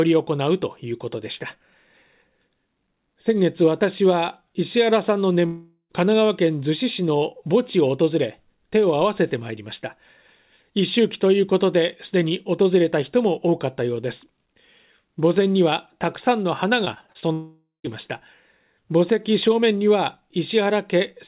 り行うということでした。先月私は石原さんの眠神奈川県逗子市の墓地を訪れ、手を合わせてまいりました。一周期ということで、すでに訪れた人も多かったようです。墓前にはたくさんの花が供ました。墓石正面には石原家